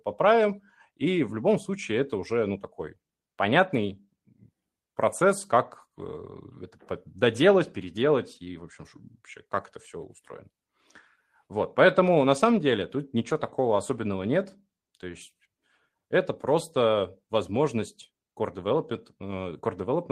поправим. И в любом случае это уже, ну, такой понятный процесс, как э, это доделать, переделать и, в общем, вообще, как это все устроено. Вот, поэтому на самом деле тут ничего такого особенного нет. То есть это просто возможность core development, э, core development